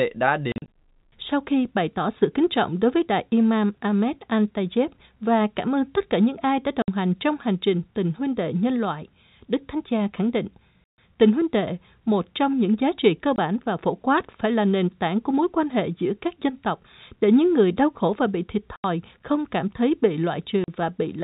đệ đã đến. Sau khi bày tỏ sự kính trọng đối với Đại Imam Ahmed Al-Tayeb và cảm ơn tất cả những ai đã đồng hành trong hành trình tình huynh đệ nhân loại, Đức Thánh Cha khẳng định – Tình huynh đệ, một trong những giá trị cơ bản và phổ quát phải là nền tảng của mối quan hệ giữa các dân tộc, để những người đau khổ và bị thiệt thòi không cảm thấy bị loại trừ và bị